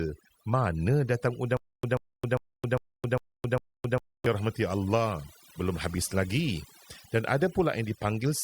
Mana datang undang-undang dirahmati Allah belum habis lagi. Dan ada pula yang dipanggil